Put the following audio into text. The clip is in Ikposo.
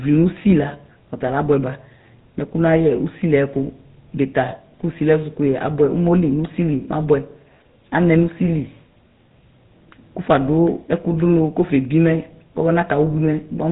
ʋsi la tala abʋɛba mɛ kunayɛ ʋsi ayɛkʋ deta kʋsi ɛzʋ ko woyɛ abʋɛ ʋmoli nʋsili muabʋɛ anɛ nʋ isili kʋfadʋ ɛkʋ nʋ kɔfebi mɛ kɔbana kawu ʋbui mɛ bʋa amʋ